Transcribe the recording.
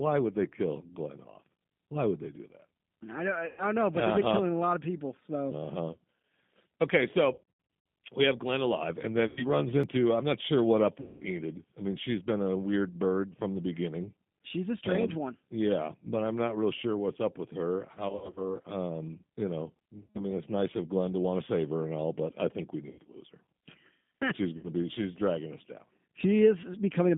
why would they kill Glenn off? Why would they do that? I don't don't know, but uh-huh. they've been uh-huh. killing a lot of people. So. Uh-huh. Okay, so we have Glenn alive, and then he runs into I'm not sure what up Enid. I mean, she's been a weird bird from the beginning. She's a strange um, one. Yeah, but I'm not real sure what's up with her. However, um, you know, mean, it's nice of Glenn to want to save her and all, but I think we need to lose her. she's going be, she's dragging us down. She is becoming a